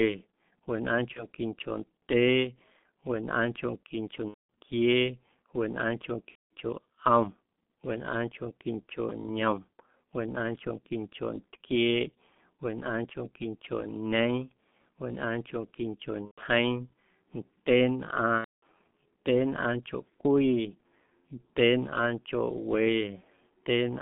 wenꞌaaⁿnchonquincho ndyee, wenꞌaaⁿnchonquincho ñequiee, wenꞌaaⁿnchonquincho ꞌom, wenꞌaaⁿnchonquincho yom, wenꞌaaⁿnchonquincho ntquieeꞌ, wenꞌaaⁿnchonquincho ñeeⁿ, wenꞌaaⁿnchonquincho ñjeeⁿ, ndyeenꞌaaⁿ, ndyeenꞌaaⁿncho cwii, ndyeenꞌaaⁿncho we,